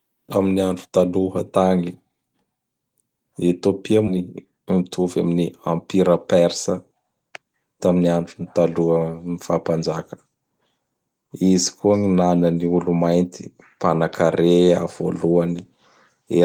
Tam andro taloha tagny; Etopia zany mitovy amin'ny ampira Persa tamin'ny andron'ny taloha ny faha mpanjaka. Izy koa gn nana ny olo mainty mpanakarea vôloany